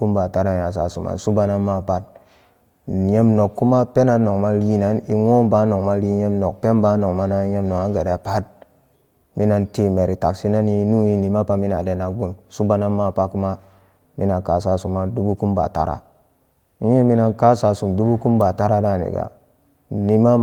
teumba tara nyasasuman subananmapat inyem nokkuma penan nogmalinan e woban ba nogmalinyemnog penba nog managan nyemnoganga de pat minan temeri takshinani nu e nima pat minan ade nagbun subananmaput nogma mina a kasa suman dubu kumbu tara innye minan kasasum dubu kumbataraduniga nima